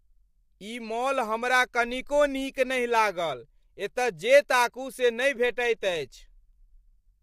ई mall हमरा कनिको नीक नहि लागल, एतय जे ताकू से नहि भेटैत अछि।